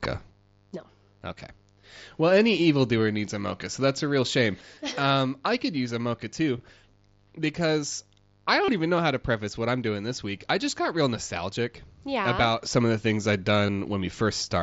No. Okay. Well, any evildoer needs a mocha, so that's a real shame. Um, I could use a mocha too, because I don't even know how to preface what I'm doing this week. I just got real nostalgic yeah. about some of the things I'd done when we first